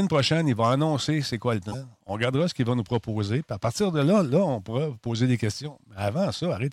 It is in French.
prochaine, il va annoncer c'est quoi le plan. On regardera ce qu'il va nous proposer. à partir de là, là, on pourra vous poser des questions. Mais avant ça, arrêtez